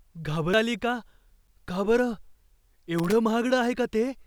घाबरगुंडी उडाली का? का बरं? एवढं महागडं आहे का ते?